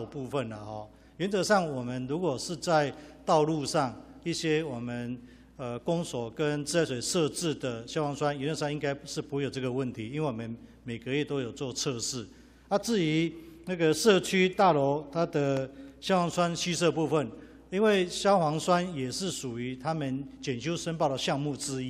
部分了哈。原则上，我们如果是在道路上一些我们呃公所跟自来水设置的消防栓、原则上应该是不会有这个问题，因为我们每个月都有做测试。那至于那个社区大楼它的消防栓气设部分，因为消防栓也是属于他们检修申报的项目之